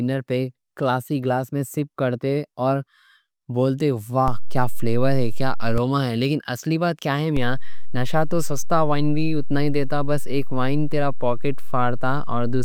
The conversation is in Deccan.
ڈنر پہ کلاسی گلاس میں سپ کرتے۔ اور بولتے واہ کیا فلیور ہے کیا ارومہ ہے۔ لیکن اصلی بات کیا ہے میاں نشا تو سستا وائن بھی اتنا ہی دیتا، بس ایک وائن تیرا پاکٹ پھاڑتا اور